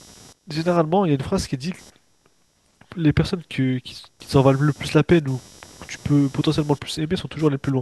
généralement, il y a une phrase qui dit les personnes que- qui, qui s'en valent le plus la peine ou que tu peux potentiellement le plus aimer sont toujours les plus loin.